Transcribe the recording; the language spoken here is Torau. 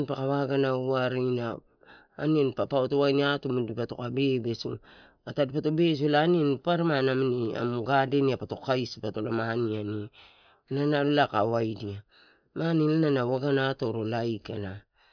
paka waga warina aniani papauto waini atumu dipotoko bebesu, aka tadipa besu, aniani paparemai amu gadeni pato kaisi potoloma aniani inau nalo elae kai waidia, mane ela na waga atorola aikala